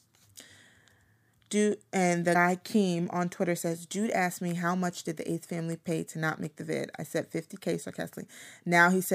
Dude, and the guy Keem on Twitter says, Dude asked me how much did the Ace family pay to not make the vid. I said 50k sarcastically. Now he said